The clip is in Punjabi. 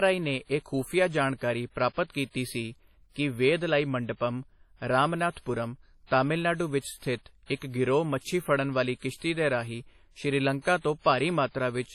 ਨੇ ਇਹ ਖੁਫੀਆ ਜਾਣਕਾਰੀ ਪ੍ਰਾਪਤ ਕੀਤੀ ਸੀ ਕਿ ਵੇਧਲਾਈ ਮੰਡਪਮ, ਰਾਮਨਾਥਪੁਰਮ, ਤਾਮਿਲਨਾਡੂ ਵਿੱਚ ਸਥਿਤ ਇੱਕ ਗਿਰੋਹ ਮੱਛੀ ਫੜਨ ਵਾਲੀ ਕਿਸ਼ਤੀ ਦੇ ਰਾਹੀਂ ਸ਼੍ਰੀ ਲੰਕਾ ਤੋਂ ਭਾਰੀ ਮਾਤਰਾ ਵਿੱਚ